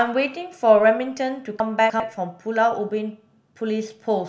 I'm waiting for Remington to come back from Pulau Ubin Police Post